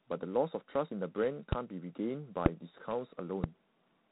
but the loss of trust in the brand can't be regained by discounts alone